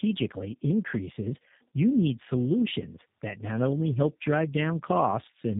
strategically increases, you need solutions that not only help drive down costs and